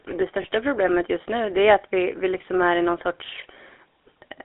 att det största problemet just nu det är att vi, vi liksom är i någon sorts